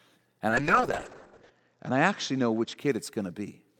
And I know that. And I actually know which kid it's going to be.